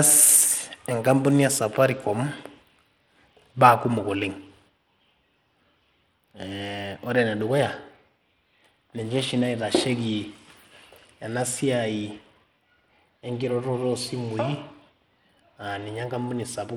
enkampuni esafaricom imbaa kumok oleng eh ore enedukuya ninche oshi naitasheiki ena siai ekiroroto oo simui naa ninye ekapuni